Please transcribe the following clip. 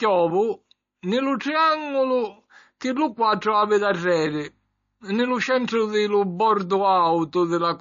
chiovu nni lu triàngulu chi lu quatru havi darreri, nni lu centru di lu bordu àutu di la